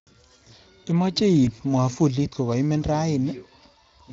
Imache iib mwafulit kogaimen raini